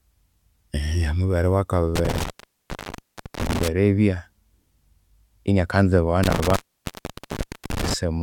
Omubere owakabiri, eribya iniakanzibawa Isimundu